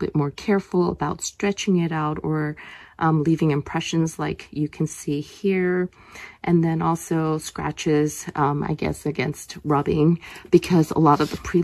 bit more careful about stretching it out or um, leaving impressions like you can see here. And then also scratches, um, I guess, against rubbing because a lot of the pre-loved